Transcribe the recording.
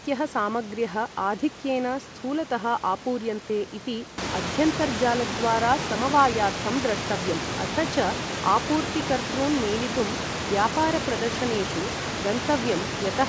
सामग्र्यः आधिक्येन स्थूलतः आपूर्यन्ते इति अध्यन्तर्जालद्वारा समवायार्थं द्रष्टव्यम् अथ च आपूर्तिकर्तॄन् मेलितुं व्यापारप्रदर्शनेषु गन्तव्यं यतः